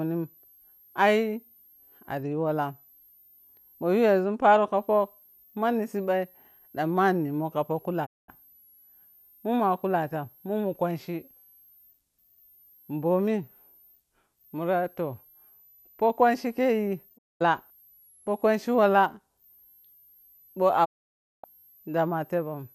nin ai ariyi walan bho yuwezun paro ka po manni sibbai dan man nemun ka po kulata, munma kulatan munmu kwanchi bomi mura toh, po kwanhi khei wala, po kwanchi wala bho a damun atebon